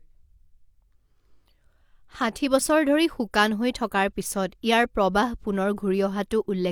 ষাঠি বছৰ ধৰি শুকান হৈ থকাৰ পিছত ইয়াৰ প্ৰবাহ পুনৰ ঘূৰি অহাটো